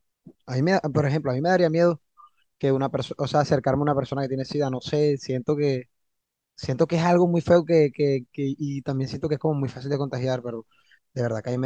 A mí me da- por ejemplo, a mí me daría miedo que una persona, o sea, acercarme a una persona que tiene SIDA, no sé, siento que, siento que es algo muy feo que, que, que, y también siento que es como muy fácil de contagiar, pero de verdad que a mí me